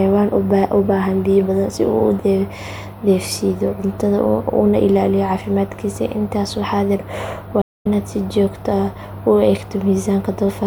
xayawaan u baahan biyo badan si uu u dheefshiido cuntada una ilaaliyo caafimaadkiisa. Intaas waxaa dheer waa in aad si joogto ah u eegtaa miisaanka doofaarka